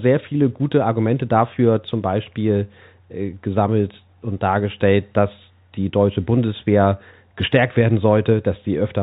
sehr viele gute Argumente dafür zum Beispiel äh, gesammelt und dargestellt, dass die deutsche Bundeswehr gestärkt werden sollte, dass die öfter